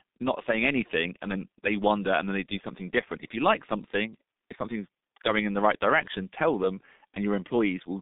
not saying anything and then they wonder and then they do something different. If you like something, if something's going in the right direction, tell them and your employees will,